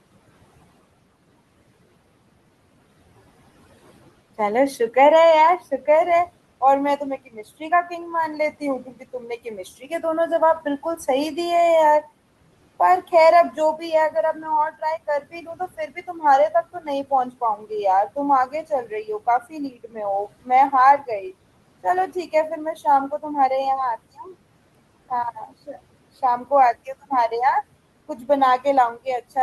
चलो शुक्र है यार शुक्र है और मैं तुम्हें केमिस्ट्री का किंग मान लेती हूँ क्योंकि तुमने केमिस्ट्री के दोनों जवाब बिल्कुल सही दिए हैं यार पर खैर अब जो भी है अगर अब मैं और ट्राई कर भी लूं तो फिर भी तुम्हारे तक तो नहीं पहुंच पाऊंगी यार तुम आगे चल रही हो काफी लीड में हो मैं हार गई चलो ठीक है फिर मैं शाम को तुम्हारे यहाँ आती हूँ हाँ श- शाम को आती हूँ तुम्हारे यहाँ कुछ बना के लाऊंगी अच्छा सा